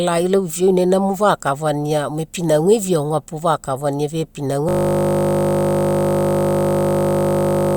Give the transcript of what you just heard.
lai lau iviao inaina fakafania gome pinauga iviaoga puo fakafania fepinauga